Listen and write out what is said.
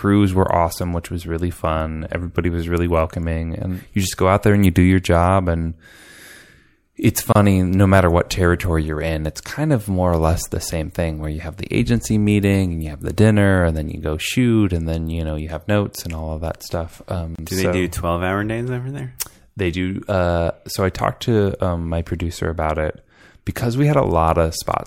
crews were awesome, which was really fun. Everybody was really welcoming, and you just go out there and you do your job. And it's funny, no matter what territory you're in, it's kind of more or less the same thing where you have the agency meeting and you have the dinner, and then you go shoot, and then you know you have notes and all of that stuff. Um, do they so do twelve hour days over there? They do. Uh, so I talked to um, my producer about it because we had a lot of spots